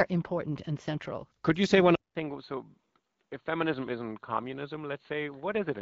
important and central. Could you say one other thing? So, if feminism isn't communism, let's say, what is it